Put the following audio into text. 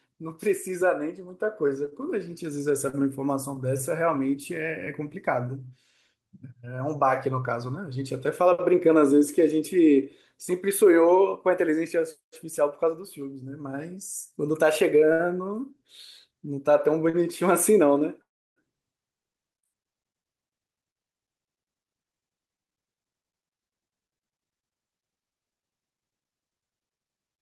Não precisa nem de muita coisa. Quando a gente às vezes recebe uma informação dessa, realmente é, é complicado. É um baque, no caso, né? A gente até fala brincando às vezes que a gente sempre sonhou com a inteligência artificial por causa dos filmes, né? Mas quando tá chegando, não tá tão bonitinho assim, não, né?